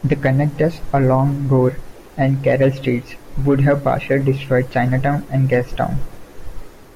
The connectors along Gore and Carrall Streets, would have partially destroyed Chinatown and Gastown.